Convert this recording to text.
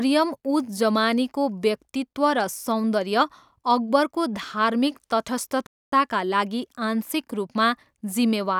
'मरियम उज जमानीको व्यक्तित्व र सौन्दर्य अकबरको धार्मिक तटस्थताका लागि आंशिक रूपमा जिम्मेवार